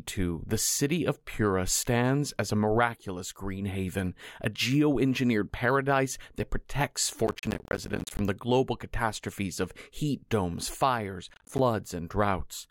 the city of Pura stands as a miraculous green haven, a geo-engineered paradise that protects fortunate residents from the global catastrophes of heat domes, fires, floods, and droughts.